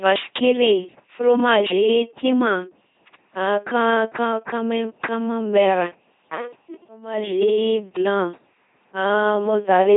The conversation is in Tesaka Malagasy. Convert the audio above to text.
vache qui rit, frômazy timà, ka- ka- kam-kamambera, frômazy blanc, mozarella.